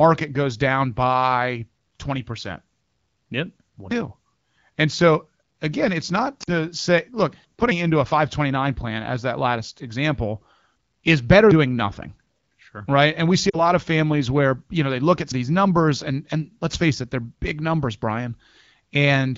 market goes down by 20%? Yep. What do? And so again, it's not to say, look, putting money into a 529 plan, as that last example, is better doing nothing. Sure. Right. And we see lot of families where, you know, they look at of these numbers and and let's face it, they're big numbers, Brian. And